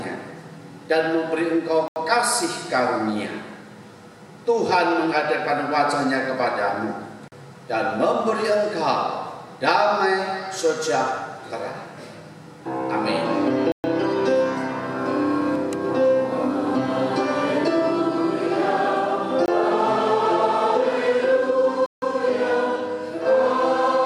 dan memberi engkau kasih karunia Tuhan mengadakan wajahnya kepadamu dan memberi engkau damai sejahtera. Amin.